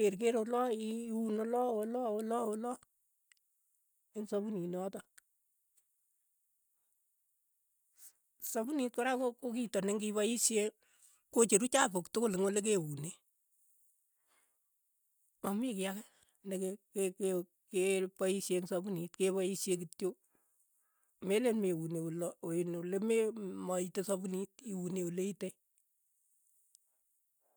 ikeerkeer ola ii uun ola- ola- ola- ola, eng' sapunit notok, sapunit kora ko- kokiito ne ng'ipaishe kocheru chapuuk tokol eng' olekeunee, mamii kiy ake neke ke- ke- kepaishe eng' sapunit, kepaishe kityo meleen me unee ola iin ole me- maite sapunit, iunee ole ite,